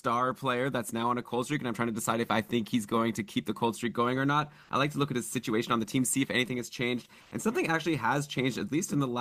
star player that's now on a cold streak and I'm trying to decide if I think he's going to keep the cold streak going or not, I like to look at his situation on the team, see if anything has changed. And something actually has changed, at least in the